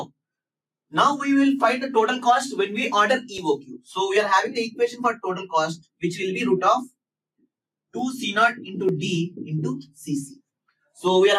now we will find the total cost when we order EOQ. So we are having the equation for total cost which will be root of 2 c naught into D into CC. So we are